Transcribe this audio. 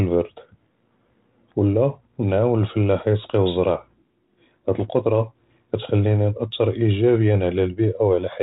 אלברד ולא כ’נא’עון אלפלאחה יסקיו זרע הזי אלקד’רה ת’ח’ליני נ’את’ר אג’אביא עלא אלביא’ה וח’יאת